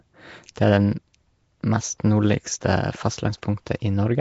Det er den mest nordligste fastlandspunktet i Norge.